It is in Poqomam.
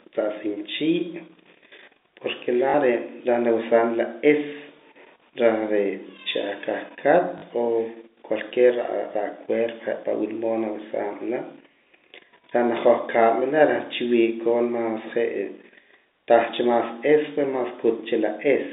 siin chii' porque la re' reh nawesaam la ism reh re' chi akajkat o cualquiera reh acuerpo je' pa' wila mood nawesaam la reh najojkamla reh chi wi'koon más je' tah cha más ism pue más cut cha la ism.